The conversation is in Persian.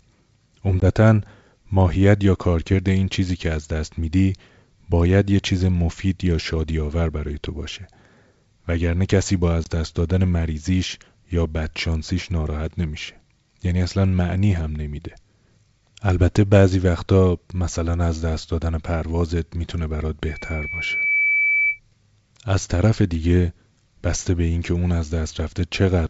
عمدتا ماهیت یا کارکرد این چیزی که از دست میدی باید یه چیز مفید یا شادی آور برای تو باشه. وگرنه کسی با از دست دادن مریضیش یا بدشانسیش ناراحت نمیشه. یعنی اصلا معنی هم نمیده. البته بعضی وقتا مثلا از دست دادن پروازت میتونه برات بهتر باشه. از طرف دیگه بسته به اینکه اون از دست رفته چقدر